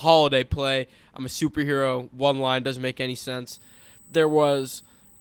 holiday play. I'm a superhero. One line doesn't make any sense. There was